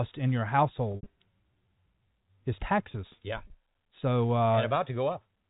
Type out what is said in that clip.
in your household? Is taxes. Yeah. So uh, and about to go up.